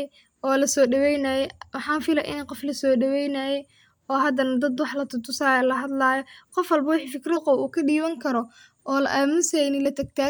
oo lasodhoweynaye waxan fili ini qof lasodhoweynaye oo hadana dad wax latutusi hayo oo la hadlaayo qof walbo wixi fikrad uu qabo uu kadhiwan karo oo la amuseynin latagtagan